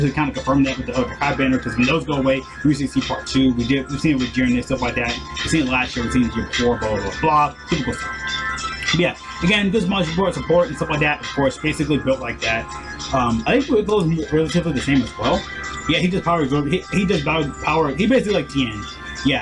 we kind of confirmed that with the other uh, high banner because when those go away, we usually see part two. We did, we've seen it with Jiren and stuff like that. We've seen it last year. We've seen it year before. Blah blah blah. blah. Typical stuff. But yeah. Again, this much board support, and stuff like that. Of course, basically built like that. Um, I think goes relatively the same as well. Yeah, he just power absorbed. He, he just power. He basically like Tien. Yeah,